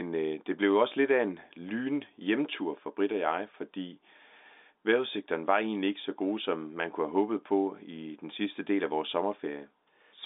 øh, det blev også lidt af en lyn hjemtur for Britt og jeg, fordi vejrudsigterne var egentlig ikke så gode, som man kunne have håbet på i den sidste del af vores sommerferie. Så